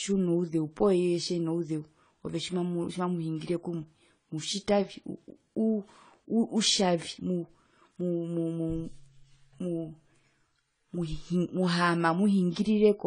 tjiunouzeu poo eye tjenouzeu ove tjimamu tjimamuhingire kumwe mutjitavi uu uu utjavi mu mu mu mu mu muhi muhaama amuhingirireko